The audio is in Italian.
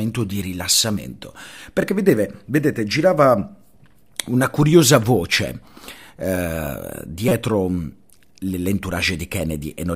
di rilassamento. Perché vedete, vedete girava una curiosa voce eh, dietro mm, l'entourage di Kennedy e non